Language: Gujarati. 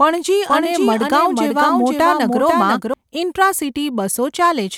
પણજી અને મડગાંવ જેવા મોટા નગરોમાં ઇન્ટ્રા સિટી બસો ચાલે